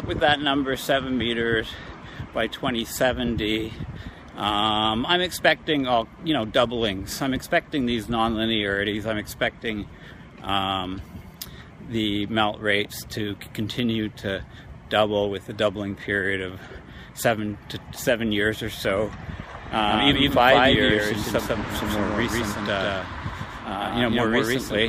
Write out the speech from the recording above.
with that number, seven meters by 2070, um, I'm expecting all, you know, doublings. I'm expecting these nonlinearities. I'm expecting, um, the melt rates to continue to double with a doubling period of seven to seven years or so, um, even five years in some some more recent, uh, uh, you know, more recently.